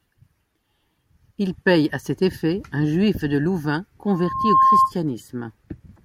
Il paye à cet effet un Juif de Louvain converti au christianisme.